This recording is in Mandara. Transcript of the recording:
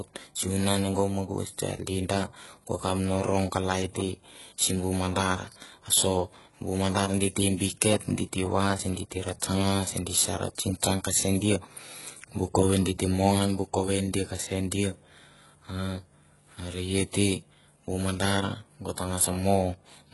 siunan e go mo go sa lida, go kap no rong kalai te sim bu mandar tsingtsang kasen dia, bu kove di te mua ngan bu kove dia kase dia, a are ia te, bu mandar go tangas mo